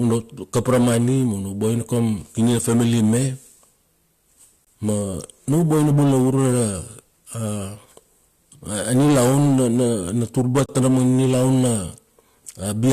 una kap ra mani, mau na vaboina kaum kini na famili me, na u boina bula ure ra, a nilaun na na, na, na, turbat ra mangana nilaun na, a